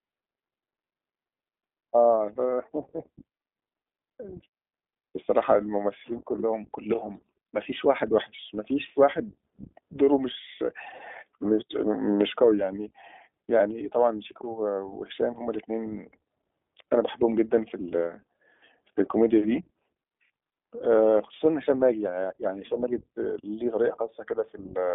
اه الصراحه الممثلين كلهم كلهم ما فيش واحد وحش ما فيش واحد دوره مش مش مش قوي يعني يعني طبعا شيكو وهشام هما الاثنين انا بحبهم جدا في ال- في الكوميديا دي آه، خصوصا هشام ماجد يعني يعني هشام ماجد آه، ليه طريقه خاصه كده في ال